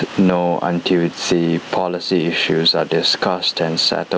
know until the policy issues are discussed and settled